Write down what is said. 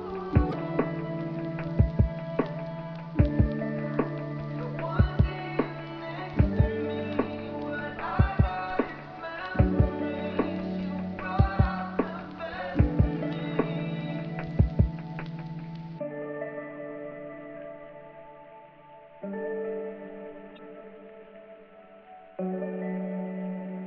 Thank you.